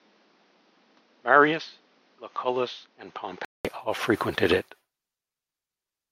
Marius, Lucullus, and Pompey all frequented it.